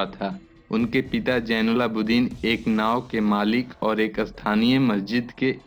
था उनके पिता जैनुलाबुद्दीन एक नाव के मालिक और एक स्थानीय मस्जिद के